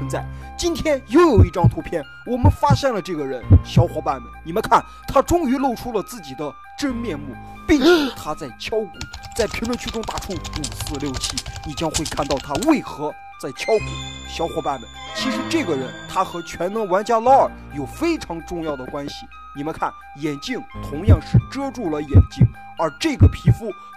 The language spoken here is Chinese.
在。今天又有一张图片，我们发现了这个人，小伙伴们，你们看他终于露出了自己的真面目，并且他在敲鼓，在评论区中打出五四六七，你将会看到他为何。在敲鼓，小伙伴们，其实这个人他和全能玩家劳尔有非常重要的关系。你们看，眼镜同样是遮住了眼睛，而这个皮肤